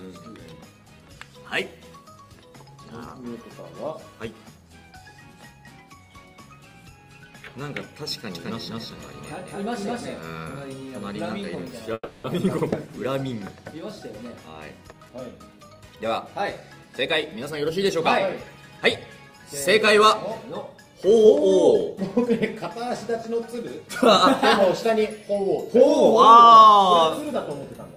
全然はいじゃあとかははいなんか確かにいましたね隣ねいましたよね、うん、隣にフラミンゴフラミンゴいましたよねはい、はい、では、はい、正解皆さんよろしいでしょうかはい、はい、正解は鳳う僕ね片足立ちの鶴 でも下に鳳凰鳳凰ああ鶴だと思って